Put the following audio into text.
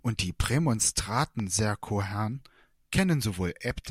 und die Prämonstratenserchorherren kennen sowohl Äbte